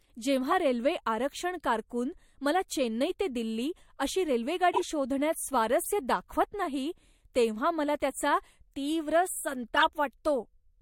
जेव्हा रेल्वे आरक्षण कारकून मला चेन्नई ते दिल्ली अशी रेल्वेगाडी शोधण्यात स्वारस्य दाखवत नाही, तेव्हा मला त्याचा तीव्र संताप वाटतो.